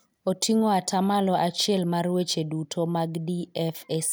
Oting'o ata malo achiel mar weche duto mag DFSP.